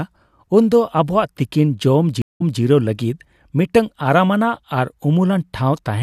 ᱩᱱᱫᱚ ᱟᱵᱚᱣᱟᱜ ᱛᱤᱠᱤᱱ ᱡᱚᱢ ᱡᱤᱨᱟᱹᱣ ᱞᱟᱹᱜᱤᱫ ᱢᱤᱫᱴᱟᱝ ᱟᱨᱟᱢᱟᱱᱟᱜ ᱟᱨ ᱩᱢᱩᱞᱟᱱ ᱴᱷᱟᱣ ᱛᱟᱦᱮᱱ